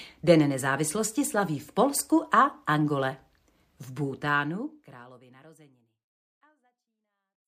Den nezávislosti slaví v Polsku a Angole. V Bhutánu královi narozeniny. A začíná